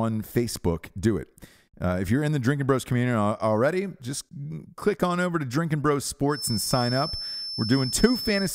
on Facebook, do it. Uh, if you're in the Drinking Bros community already, just click on over to Drinking Bros Sports and sign up. We're doing two fantasy